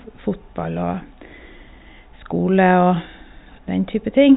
f Fotball og skole og den type ting.